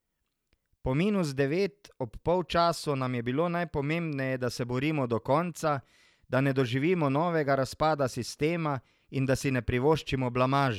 Po minus devet ob polčasu nam je bilo najpomembneje, da se borimo do konca, da ne doživimo novega razpada sistema in da si ne privoščimo blamaže.